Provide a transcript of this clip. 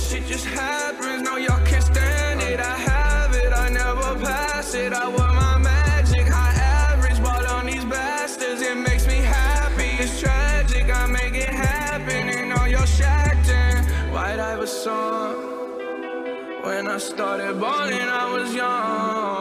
shit just happens Now y'all can't stand it, I have it I never pass it, I wear my magic High average, ball on these bastards It makes me happy, it's tragic I make it happen and all y'all shacked in White Ivor song when I started balling, I was